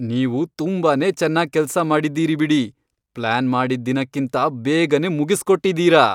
ನೀವು ತುಂಬಾನೇ ಚೆನ್ನಾಗ್ ಕೆಲ್ಸ ಮಾಡಿದೀರಿ ಬಿಡಿ.. ಪ್ಲಾನ್ ಮಾಡಿದ್ ದಿನಕ್ಕಿಂತ ಬೇಗನೇ ಮುಗಿಸ್ಕೊಟ್ಟಿದೀರ!